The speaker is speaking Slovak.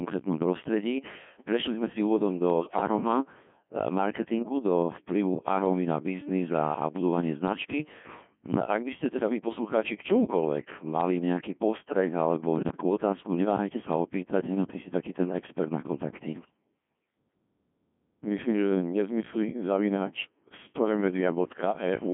konkrétnom prostredí. Prešli sme si úvodom do aroma, e, marketingu, do vplyvu arómy na biznis a, a budovanie značky. Ak by ste teda vy poslucháči k čomukoľvek mali nejaký postreh alebo nejakú otázku, neváhajte sa opýtať, Heňo, ty si taký ten expert na kontakty. Myslím, že nezmysly zavináč storemedia.eu.